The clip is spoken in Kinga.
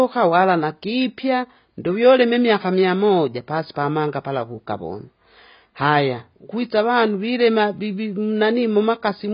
wala nakiipya, ndovwolime imiaka miamoja pasi pamanga pala kukavona. Haya ukwitsa avanu vilima vivi munani mumakasi